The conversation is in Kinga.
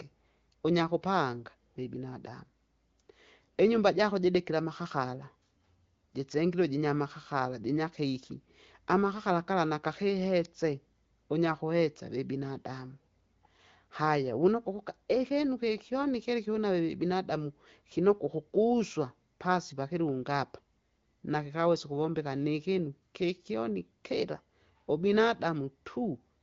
unyakupanda wibinadamu. Inyumba jako jidikira amakakala, jisengirwe ujinyamakakala jinyakeiki, amakakala gala nakakihese, unyakuhesa vibinadamu. Haya vunokwa ukuka ekinunu kikyoni kira kiunave vi binadamu, kinokwa ukukswa pasi pakilunga apa, nakikawesa ukuvombeka nikinu kikyoni kira! ubinadamu tu